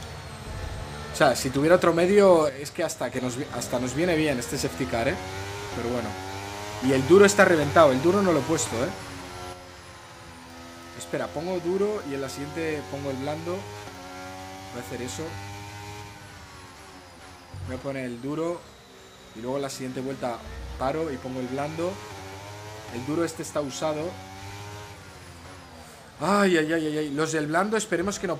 O sea, si tuviera otro medio es que hasta, que nos, hasta nos viene bien este safety car, ¿eh? Pero bueno. Y el duro está reventado. El duro no lo he puesto, ¿eh? Espera, pongo duro y en la siguiente pongo el blando. Voy a hacer eso. Voy a poner el duro. Y luego la siguiente vuelta paro y pongo el blando. El duro este está usado. Ay, ay, ay, ay, Los del blando esperemos que no